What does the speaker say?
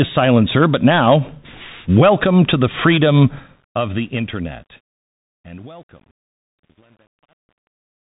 to silence her, but now, welcome to the freedom of the internet. And welcome to the Glenn Beck podcast.